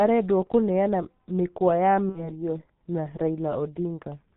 arendwo kũneana mĩkwa ya mĩario na Raila Odinga